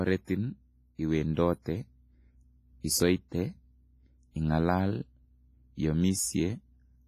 kotoretin iwendote, isoite, ing'alal, iomisie